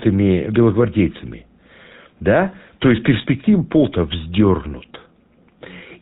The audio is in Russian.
проклятыми белогвардейцами. Да? То есть перспектива Полта вздернут.